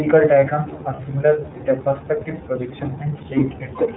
Schlegel diagrams are similar, with a perspective projection and straight edges.